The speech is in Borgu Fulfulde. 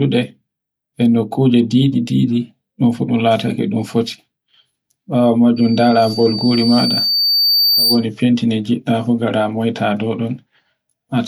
juɗe, e nokkuje tiditidi ɗun fu ɗun lataake ɗun foti. bawo majun ndara bargore maɗa kaure fenti nde ngiɗɗa fu moyta dow don. a